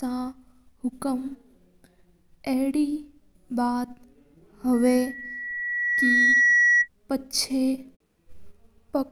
हुकुम अड़ी बात हा के